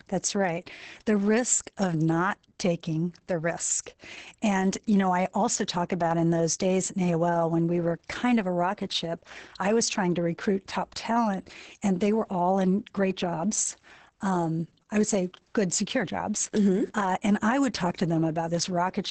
That's right. The risk of not taking the risk. And, you know, I also talk about in those days in AOL when we were kind of a rocket ship, I was trying to recruit top talent and they were all in great jobs. Um, I would say good, secure jobs. Mm-hmm. Uh, and I would talk to them about this rocket